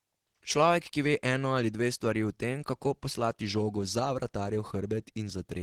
Človek, ki ve eno ali dve stvari o tem, kako poslati žogo za vratarjev hrbet in